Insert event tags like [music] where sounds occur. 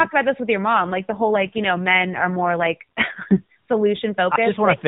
talked about this with your mom, like the whole like you know men are more like [laughs] solution focused. I just want like, to